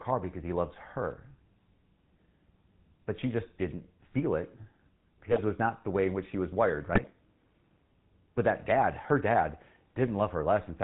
car because he loves her but she just didn't feel it because it was not the way in which she was wired, right? But that dad, her dad, didn't love her less. In